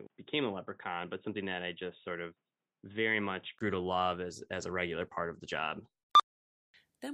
became a leprechaun, but something that I just sort of very much grew to love as, as a regular part of the job. Then